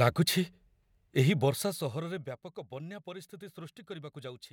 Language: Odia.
ଲାଗୁଛି, ଏହି ବର୍ଷା ସହରରେ ବ୍ୟାପକ ବନ୍ୟା ପରିସ୍ଥିତି ସୃଷ୍ଟି କରିବାକୁ ଯାଉଛି।